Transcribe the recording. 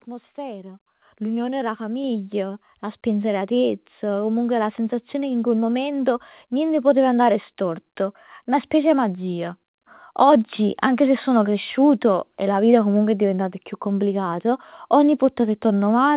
l'atmosfera, l'unione d' 'a famiglia. 'A spensieratezz. Comunque la sensazione che in quel momento niente poteva andare storto. 'Na specie 'e magia. Oggi anche se sono cresciuta e 'a vita è comunque diventat chiù complicat, ogni volta che vag 'o mare